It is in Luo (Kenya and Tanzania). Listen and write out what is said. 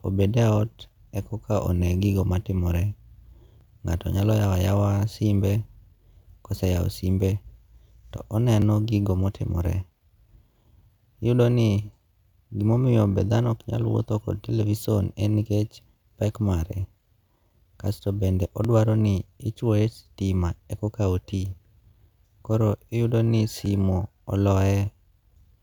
obed e ot eka one gigo matimore, nga'to nyalo yao ayawa simbe koseyao simbe to oneno gigo motimore, iyudoni gimomiyo be thano ok nyalo wutho gi television en pek mare kasto bende odwani isoye stima eka oti koro iyudoni simu oloye